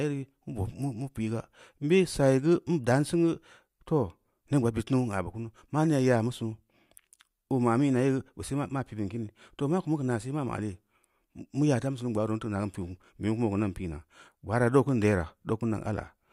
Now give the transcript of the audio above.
yere, n bob, mu pī’ga, n be saayi geu n be daan sin gu, too neb gbaad bid kin geu on aa bu kunu, maa neo yaa mu sunnu oo ma’mu ina yoo geu ba see maa pī’ bin kimi, too maako mugeu naasa, maa ma’ lee? Mu yaa feu am sunu gbaro n teu keu naa gu n piu, bid mu bobi min gan pi’na, gbaara duu kin deera daa kun yan ala,